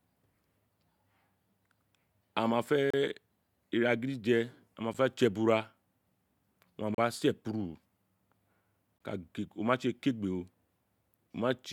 aghan ma fe ira gidije a ma fe tse ebura owun a gba se epuru a ka tse o ma tse ekeregbe o o ma tse